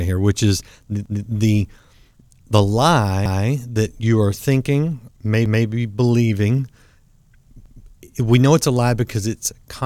here, which is the the lie that you are thinking, maybe believing. We know it's a lie because it's